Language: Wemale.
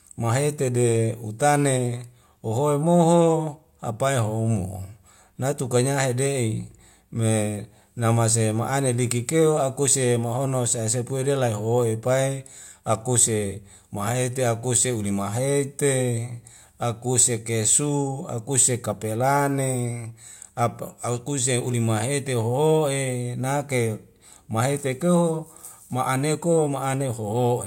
mahete de utane hohoe moho hapae homo natuka nyahede'i me namase ma'ane liki kewa akuse mohono sae se'pue de lai hoe pai akuse mohaite akuse uli mahete akuse kesu akuse kapelane ap aikuse uling mahete hoho'e nake mahete keu ma'ane ko ma'ane hoho'e